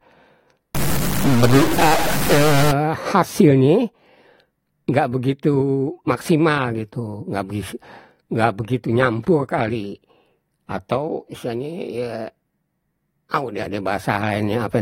hasilnye nggak begitu maksimal gitu, nggak bisa nggak begitu nyampur kali atau istilahnye au dah bahasa lain ape